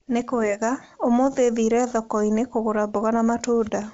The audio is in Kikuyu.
Nĩ kwega. ũmũthĩ thire thoko-inĩ kũgũra mboga na matunda.